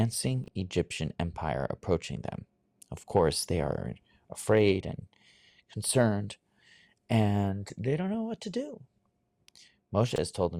advancing Egyptian empire approaching them. Of course, they are afraid and concerned, and they don't know what to do. Moshe has told them